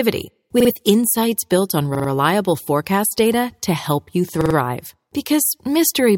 with insights built on reliable forecast data to help you thrive. Because mystery